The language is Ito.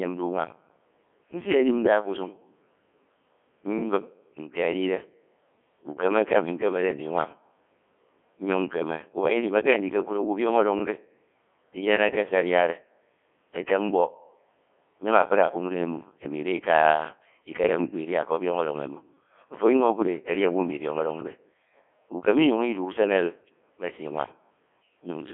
enyemde unwami nsidedip nda kusun mbujo nte edide ukeme eke ami nkemede ndmioam nnyin nkeme ubak ini emekeme ndikud owu biọñ ọdọñde inyeneke se adiade ete mbọk nyem akpn ọkuk no emo emo ida ika ikedip mkpo idia ke biọñ ọdọñ emo ofo ọnyiñ okude edi owu emi biọn ọdọñde. Ukeme myin idu usen oro mesinwam nyin usin